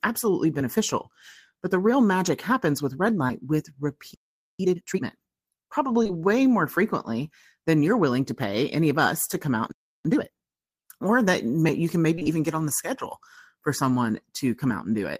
absolutely beneficial. But the real magic happens with red light with repeated treatment, probably way more frequently than you're willing to pay any of us to come out and do it. Or that may, you can maybe even get on the schedule for someone to come out and do it.